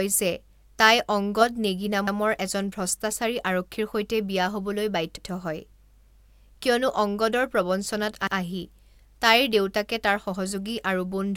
যে তাই অংগদ নেগী নামৰ এজন ভ্ৰষ্টাচাৰী আৰক্ষীৰ সৈতে বিয়া হ'বলৈ বাধ্য হয়, কিয়নো অংগদৰ প্ৰৱঞ্চনাত আহি তাইৰ দেউতাকে তাৰ সহযোগী আৰু বন্ধু